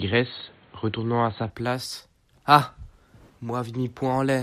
Négresse , retournant à sa place. — Ah ! moi avais mis point en